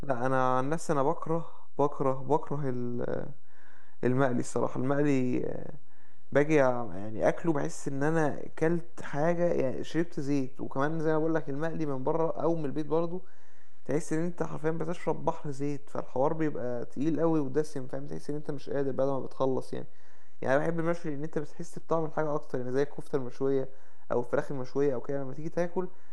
لا انا عن نفسي انا بكره بكره بكره ال- المقلي الصراحه المقلي آه، باجي أع- يعني اكله بحس ان انا اكلت حاجه يعني شربت زيت وكمان زي ما بقول لك المقلي من بره او من البيت برضو تحس ان انت حرفيا بتشرب بحر زيت فالحوار بيبقى تقيل قوي ودسم فاهم تحس ان انت مش قادر بعد ما بتخلص يعني يعني انا بحب المشوي ان انت بتحس بطعم الحاجه اكتر يعني زي الكفته المشويه او الفراخ المشويه او كده لما تيجي تاكل